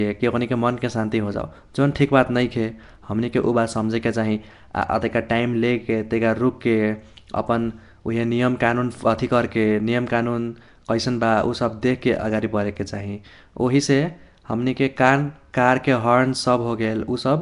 रहैये कि ओक्नीके मनके सान्ती होजाओ जौन ठीक बात नैखे हमनीके उ बात समझेके चाही । आ तैका टाइम लेके तैका रुक्के अपन उइहे नियम कानून अथि कर्के नियम कानून कैसन बा उसब देखके आगारी बढेके चाही । ओहिसे हमनीके कारके हर्न सब होगेल उसब